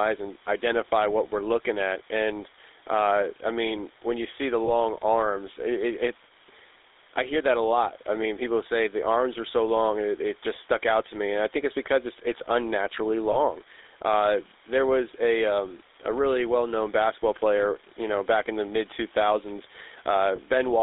and identify what we're looking at. And uh, I mean, when you see the long arms, it, it, I hear that a lot. I mean, people say the arms are so long, it, it just stuck out to me, and I think it's because it's it's unnaturally long. Uh, there was a um, a really well known basketball player, you know, back in the mid two thousands, uh, Ben